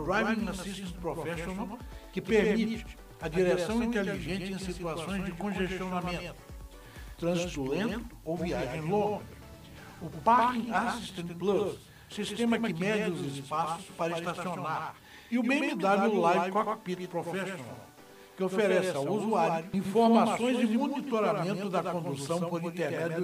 o Driving Assistant Professional, que permite a direção inteligente em situações de congestionamento, trânsito lento ou viagens longas. O Parking Assistant Plus, sistema que mede os espaços para estacionar, e o BMW Live Cockpit Professional, que oferece ao usuário informações e monitoramento da condução por intermédio